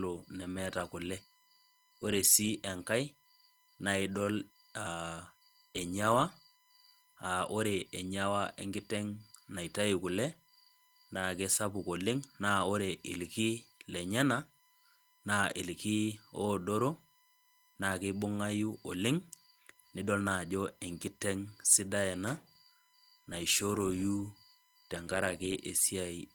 nelo nemeeta kule , ore sii enkae naa idol enyewa , aa ore enyewa enkiteng naitai kule naa kesapuk oleng naa ore irki lenyenak naa irki oodoro naa kibungayu oleng , nidol naa enkiteng sidai ena naishoroyu tenkaraki esiai